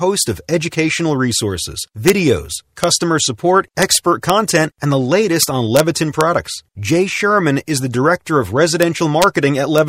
host of educational resources, videos, customer support, expert content, and the latest on Leviton products. Jay Sherman is the Director of Residential Marketing at